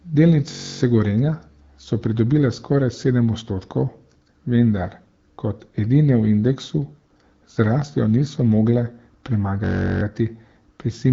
Delnice Gorenja so pridobile skoraj sedem odstotkov, vendar kot edine v indeksu z rastjo niso mogle premagati